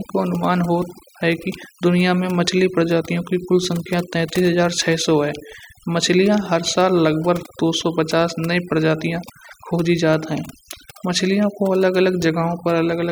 को अनुमान ह की दुनिया में मछल्यों की प्रजातियाँ की कुल संख्या तैंतीस हजार छह सौ ह। मछलियाँ हर साल लगभग दो सो पचास नई प्रजातियाँ खोजी जात ह। मछल्यों को अलग अलग जगह पर अलग अलग